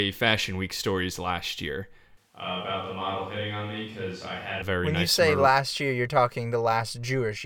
Fashion Week stories last year uh, about the model hitting on me because I had a very when nice. When you say last year, you're talking the last Jewish